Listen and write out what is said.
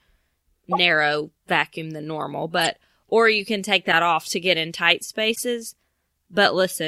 narrow vacuum than normal, but or you can take that off to get in tight spaces. But listen,